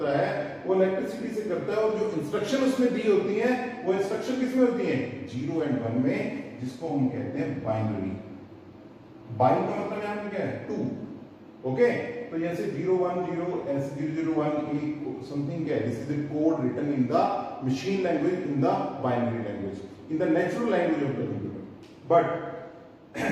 है वो इलेक्ट्रिसिटी से करता है और जो इंस्ट्रक्शन उसमें दी होती है वो इंस्ट्रक्शन किसमें होती है जीरो एंड वन में जिसको हम कहते हैं बाइनरी बाइन का मतलब यहां पर क्या है टू ओके तो जैसे zero one zero S zero zero one एक समथिंग क्या है this is the code written in the machine language in the binary language in the natural language of the computer but